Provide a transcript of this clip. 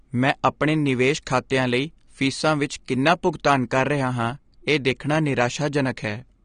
ਮੈਂ ਆਪਣੇ ਨਿਵੇਸ਼ ਖਾਤਿਆਂ ਲਈ ਫ਼ੀਸਾਂ ਵਿੱਚ ਕਿੰਨਾ ਭੁਗਤਾਨ ਕਰ ਰਿਹਾ ਹਾਂ ਇਹ ਦੇਖਣਾ ਨਿਰਾਸ਼ਾਜਨਕ ਹੈ।